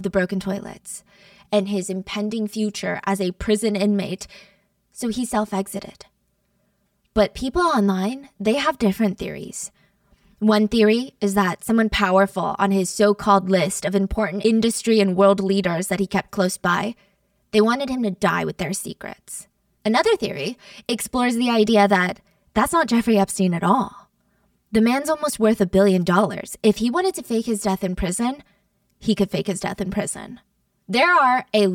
the broken toilets and his impending future as a prison inmate, so he self exited. But people online, they have different theories. One theory is that someone powerful on his so called list of important industry and world leaders that he kept close by, they wanted him to die with their secrets. Another theory explores the idea that that's not Jeffrey Epstein at all. The man's almost worth a billion dollars. If he wanted to fake his death in prison, he could fake his death in prison. There are a